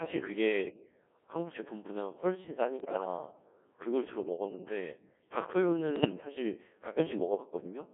사실 그게 한국 제품보다 훨씬 싸니까 그걸 주로 먹었는데 닥터유는 사실 가끔씩 먹어봤거든요.